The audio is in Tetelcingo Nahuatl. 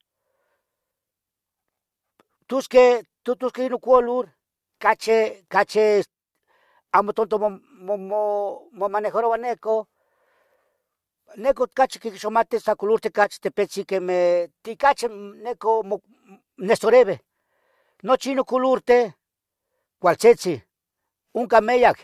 tusque, tutusque inu colur, cachi, cachi, amo tonto, mo. mo momanejaroua neco, neco cachi quiguixmateh. sa colurti cachi tepitzen quemeh ti cachi neco mo, nestoreve. nochi inu colurte cualtzitzin, uncan meyac,